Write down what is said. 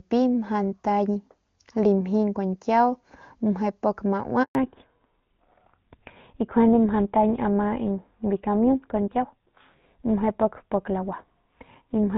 mpi mjau ntañ lamjin kun kiau meje pik ma uaki y njuande mjau ntaiñ njau biu kamiun kun kiau meje pik kiau lagua y meje